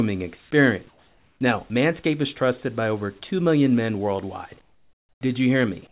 experience. Now, Manscaped is trusted by over 2 million men worldwide. Did you hear me?